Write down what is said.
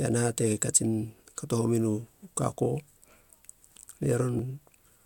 a naha te katsin kato hominu kako. Lie ron